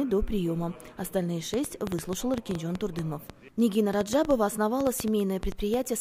до приема. Остальные 6 – выслушал Аркинджон Турдымов. Нигина Раджабова основала семейное предприятие